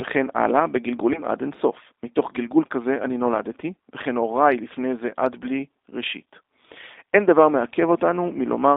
וכן הלאה בגלגולים עד אינסוף. מתוך גלגול כזה אני נולדתי, וכן הוריי לפני זה עד בלי ראשית. אין דבר מעכב אותנו מלומר